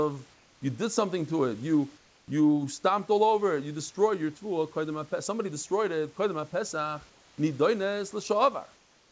of you did something to it. You you stomped all over it. You destroyed your tfua. Somebody destroyed it. Koidem Pesach nidoines laShavar,